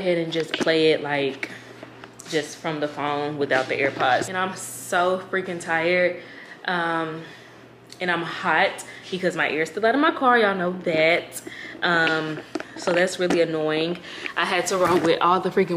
ahead and just play it like just from the phone without the AirPods. And I'm so freaking tired. Um, and I'm hot because my ear's still out of my car y'all know that um, so that's really annoying i had to run with all the freaking